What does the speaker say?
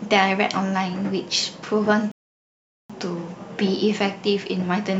that I read online which proven to be effective in whitening